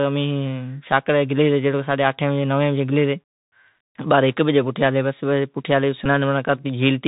ساکڑا مالی گلی ھتی ائین ھکی بجی پوٹھی آلی